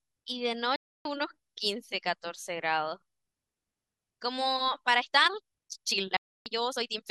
y de noche unos 15 14 grados como para estar chill. La yo soy team